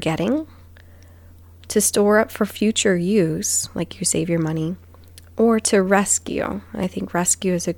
forgetting, to store up for future use, like you save your money, or to rescue. I think rescue is a